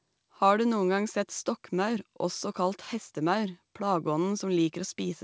Har du noen gang sett stokkmaur, også kalt hestemaur , plageånden som liker å spise